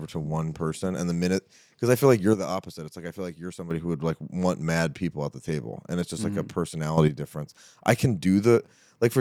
to one person, and the minute because I feel like you're the opposite. It's like I feel like you're somebody who would like want mad people at the table, and it's just like mm-hmm. a personality difference. I can do the like, for